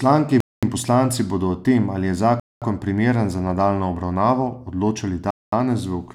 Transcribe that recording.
Poslanke in poslanci bodo o tem, ali je zakon primeren za nadaljnjo obravnavo, odločali danes v